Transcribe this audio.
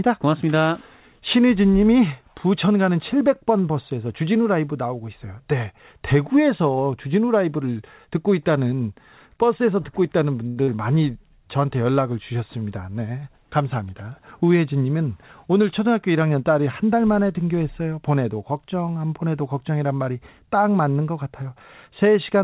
고맙습니다. 신의진 님이 부천 가는 700번 버스에서 주진우 라이브 나오고 있어요. 네. 대구에서 주진우 라이브를 듣고 있다는 버스에서 듣고 있다는 분들 많이 저한테 연락을 주셨습니다. 네. 감사합니다. 우혜진 님은 오늘 초등학교 1학년 딸이 한 달 만에 등교했어요. 보내도 걱정, 안 보내도 걱정이란 말이 딱 맞는 것 같아요. 3시간